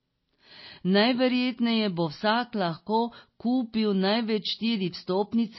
Najverjetneje bo vsak lahko kupil največ štiri vstopnice